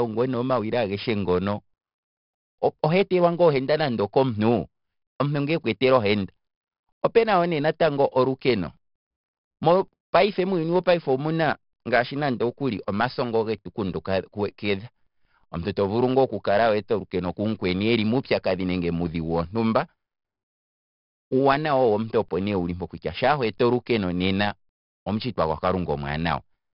omawili ageshe ngono, oheetelwa ngaa ohenda nande okomuntu, omuntu ngaa ekwee tela ohenda, opena wo natango olukeno, mopa muuyuni wopayife omuna ngaashi nande okuli omaso nga getu kundukidha, omuntu to vulu ngaa oku kala weeta olukeno ku m'kweni eli ngaa mupyaladhi nenge muudhigu wontumba, uuwanawa womuntu opo ne wuli mpo kutya, shaa hweta olukeno nena omutshitwa gwakalunga omwaanawa.